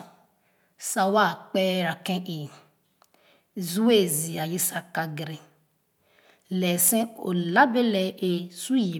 sa waa kpeera ken ee zuɛh e ziia ye sa kagɛrɛ lɛẹ sen o lap yw lẹɛ ee su yere